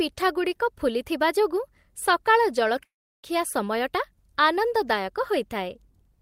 ପିଠାଗୁଡ଼ିକ ଫୁଲିଥିବା ଯୋଗୁଁ ସକାଳ ଜଳଖିଆ ସମୟଟା ଆନନ୍ଦଦାୟକ ହୋଇଥାଏ।